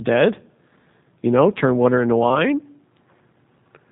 dead, you know, turned water into wine.